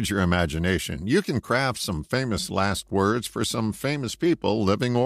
your imagination, you can craft some famous last words for some famous people, living